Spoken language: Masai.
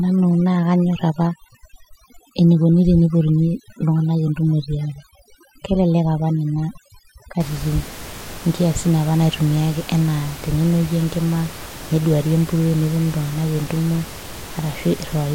tenanu naa kanyorr apa, eneikuni teneipotuni iltung'anak entumo tiapa. Kelelek apa nena katitin inkiasin apa naitumiai apa enaa keinoki ekima neduari empurruo nepunu iltung'ana entumo arashu irruari